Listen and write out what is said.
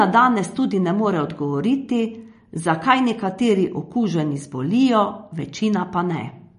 danes tudi ne more odgovoriti, zakaj nekateri okuženi zbolijo, večina pa ne.